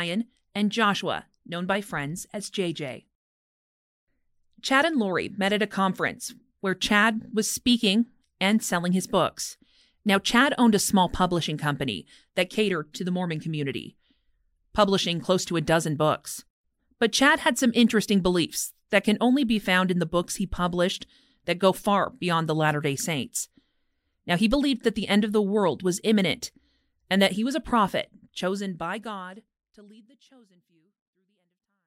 Ryan and Joshua, known by friends as JJ. Chad and Lori met at a conference where Chad was speaking and selling his books. Now, Chad owned a small publishing company that catered to the Mormon community, publishing close to a dozen books. But Chad had some interesting beliefs that can only be found in the books he published that go far beyond the Latter day Saints. Now, he believed that the end of the world was imminent and that he was a prophet chosen by God to lead the chosen few through the end of